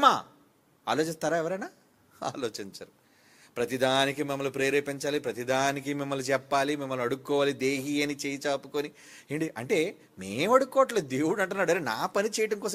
ఆలోచిస్తారా ఎవరైనా ఆలోచించరు ప్రతిదానికి మిమ్మల్ని ప్రేరేపించాలి ప్రతిదానికి మిమ్మల్ని చెప్పాలి మిమ్మల్ని అడుక్కోవాలి దేహి అని చేయి చాపుకొని ఏంటి అంటే మేము అడుక్కోవట్లేదు దేవుడు అంటున్నాడు అరే నా పని చేయడం కోసం